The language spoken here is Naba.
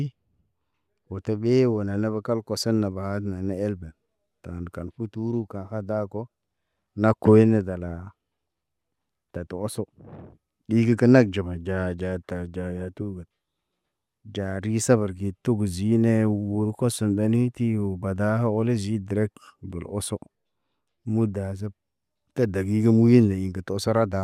oto ɓe o ne lab kal kɔsen na ba ad nelel elbe. Tan kan utu ruka ha dako, na koy ne dala, tato ɔse, ɗigi kenag juma ja- ja yatu gen ja ri sabar ge togo zi ne u wol kɔsen danit ti o bada ha wɔl zi derek. Be ɔsɔ muɗa zep ke dagig ge muyil ne ke tɔ sara